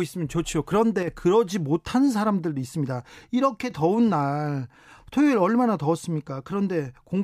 있으면 좋죠 그런데 그러지 못하는 사람들도 있습니다. 이렇게 더운 날 토요일 얼마나 더웠습니까? 그런데